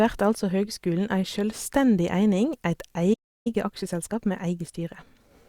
vert altså høgskulen ei sjølvstendig eining, eit eige aksjeselskap med eige styre.